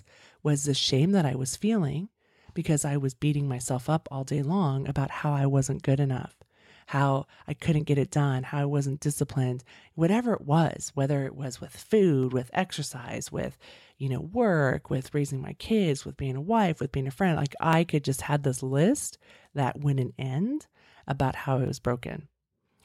was the shame that I was feeling because I was beating myself up all day long about how I wasn't good enough, how I couldn't get it done, how I wasn't disciplined, whatever it was, whether it was with food, with exercise, with, you know, work, with raising my kids, with being a wife, with being a friend. Like I could just had this list that wouldn't end about how I was broken.